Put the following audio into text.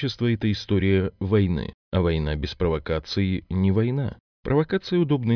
— это история войны, а война без провокации — не война. Провокация – удобный